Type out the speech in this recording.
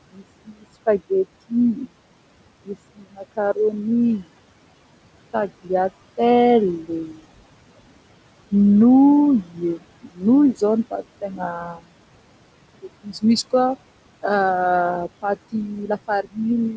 misy spaghetti, misy macaroni, tagliatelle, nouille nouille zao ny paty tegna-a matetiky misy, misy koà paty lafariny